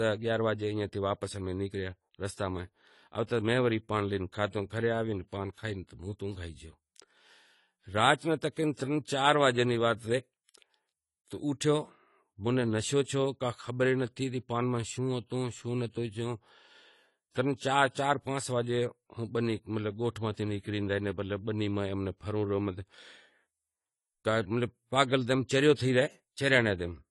تو میں او پان لیدہو پر جیب میں راکھیو گھرے آوے رات نو پان کھادھو تو پان میں نشو ہتو منیں اونگھ آوی گئی خبر ناں پڑی کہ پان میں شوں ہتو شوں ناں ہتو ترن چار پانس وجے رات نو ہوں گھراں نیکرے بنی میں پھروں رو پاگل تھے گیو چریو تھے گیو۔